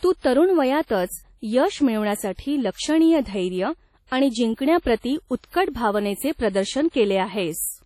तू तरूण वय़ातच यश मिळवण्यासाठी लक्षणीय धैर्य आणि जिंकण्याप्रती उत्कट भावनेचे प्रदर्शन केले आहेस.